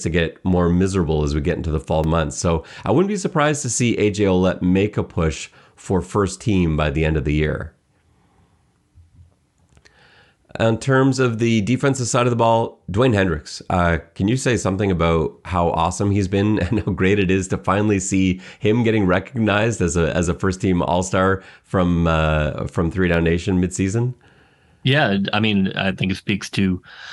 to get more miserable as we get into the fall months. So I wouldn't be surprised to see AJ Ouellette make a push for first team by the end of the year. In terms of the defensive side of the ball, DeWayne Hendrix, uh, can you say something about how awesome he's been and how great it is to finally see him getting recognized as a as a first team All Star from uh, from Three Down Nation midseason? Yeah, I mean, I think it speaks to